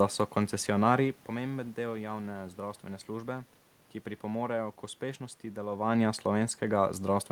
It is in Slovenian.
da so koncesionarji pomemben del javne zdravstvene službe, ki pripomorejo k uspešnosti delovanja slovenskega zdravstvenega